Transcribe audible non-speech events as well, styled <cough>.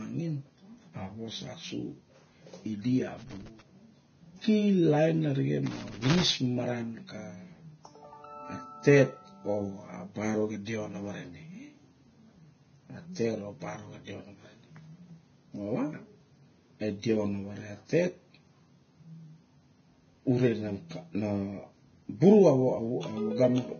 ramangin a vos a su idi iat di bu key lain arixen moxa kinis maran ka <noise> tet edeo na ware ne. A tet a bak e deo na vare ne. Oe deo revare a tet ure <hesitation>